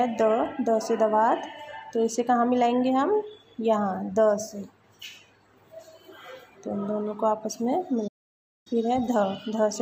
the the से दवात तो इसे कहाँ मिलाएंगे हम यहाँ द से तो उन दोनों को आपस में मिला फिर है ध ध से